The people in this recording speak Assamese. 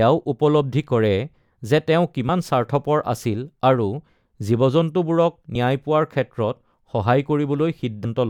এয়াও উপলব্ধি কৰে যে তেওঁ কিমান স্বাৰ্থপৰ আছিল আৰু জীৱ-জন্তুবোৰক ন্যায় পোৱাৰ ক্ষেত্ৰত সহায় কৰিবলৈ সিদ্ধান্ত